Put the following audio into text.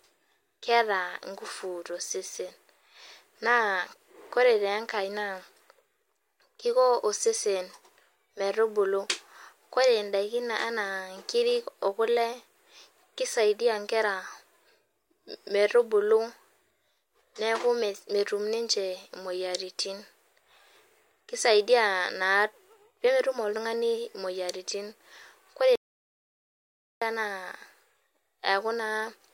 keeta nguvu too sesen naa ore enkae naa Kiko osesen metubulu ore ndaki enaa nkirik oo kule keisaidia Nkera metubulu neeku metum ninche moyiaritin kisaidai naa mitum oltung'ani moyiaritin ore